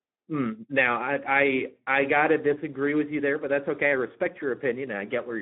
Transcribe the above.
Mm. Now, I, I I gotta disagree with you there, but that's okay. I respect your opinion and I get where